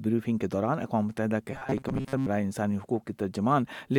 briefing کے دوران اقوام متحدہ کے ہائی کمشنر برائے انسانی حقوق کے ترجمان